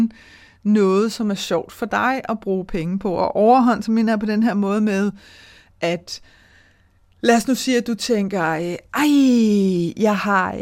noget, som er sjovt for dig at bruge penge på. Og overhånd, så mener jeg på den her måde med, at lad os nu sige, at du tænker, øh, ej, jeg har,